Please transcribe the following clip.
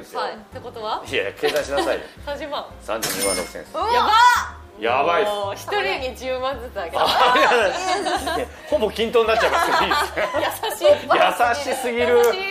んですよ、はい、ってことはいや計算しなさい30 万32万6000円やばやばいっす一人に10万ずつあげる ほぼ均等になっちゃいます優しい 優しすぎる